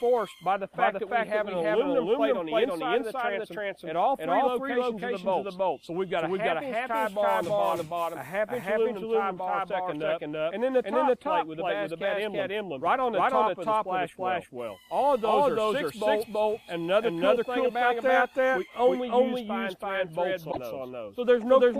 enforced by the fact that we have an aluminum plate on the inside of the transom at all three locations of the bolts. So we've got a half inch tie bar on the bottom a half inch aluminum tie bar second up, and then the top plate with the Basscat emblem right on the top of the splash well. All of those are six bolts, and another cool thing about that, we only use fine thread bolts those. So there's no coarse